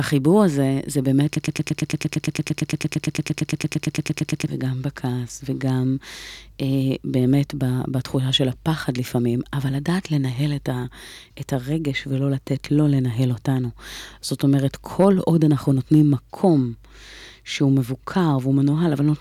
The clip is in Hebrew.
החיבור הזה, זה באמת וגם בכעס וגם אה, באמת בתחושה של הפחד לפעמים, אבל לדעת לנהל את, ה, את הרגש ולא לתת לו לנהל אותנו. זאת אומרת, כל עוד אנחנו נותנים מקום שהוא מבוקר והוא מנוהל, אבל